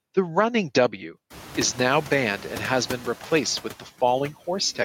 The 'Running W' is now banned and has been replaced with the falling-horse